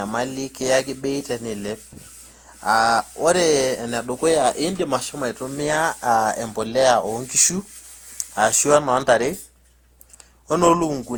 kaanyamali kiaki bei teniilep naore enedukuya naindim aahomo aitumia empolea onkishu ashu enontare enoolukunguni